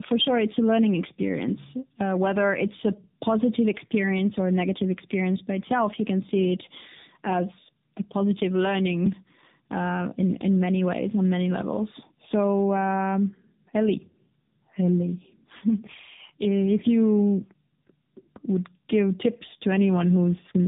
for sure, it's a learning experience. Uh, whether it's a positive experience or a negative experience by itself, you can see it as a positive learning uh, in in many ways on many levels. So, um, Ellie, Ellie, if you would give tips to anyone who's in the